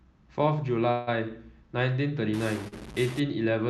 fourth July nineteen thirty nine eighteen eleven